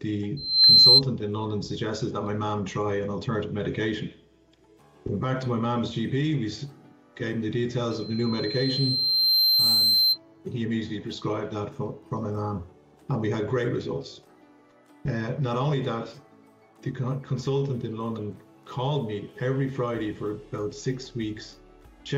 the consultant in London suggested that my mom try an alternative medication. went back to my mom's GP, we gave him the details of the new medication, and he immediately prescribed that for, for my mom and we had great results. Uh, not only that, the consultant in London called me every Friday for about six weeks,